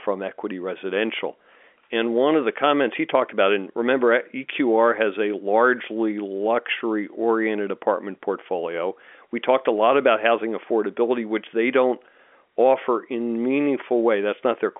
from Equity Residential. And one of the comments he talked about, and remember, EQR has a largely luxury oriented apartment portfolio. We talked a lot about housing affordability, which they don't offer in meaningful way. That's not their